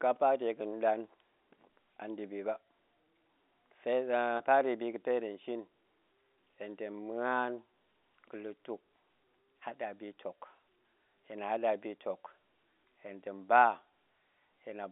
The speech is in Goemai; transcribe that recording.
Kapa dega̱n ɗan a nda̱bi ba, first pari bi ga̱pe hen nong shin, hen to̱ng muan ga̱lutuk, haɗa bitok, hen la haɗa bitok, hen ta̱ng ba, hen la